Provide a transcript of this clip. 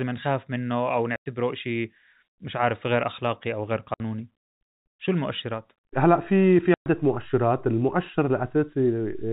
نخاف منه او نعتبره شيء مش عارف غير اخلاقي او غير قانوني شو المؤشرات هلا في في عده مؤشرات المؤشر الاساسي آه،